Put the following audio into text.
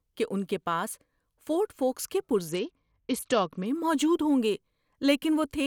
کہ ان کے پاس فورڈ فوکَس کے پرزے اسٹاک میں موجود ہوں گے لیکن وہ تھے۔